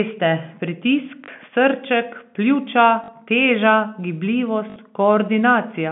veste, pritisk, srček, pljuča, teža, gibljivost, koordinacija.